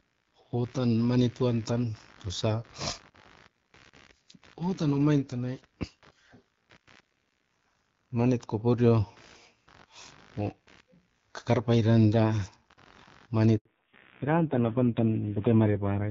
o tan mani tuan tan osa, o tan omain tanai manit koporio o kakara pairanda manit, eran tan apan tan dukemari parait.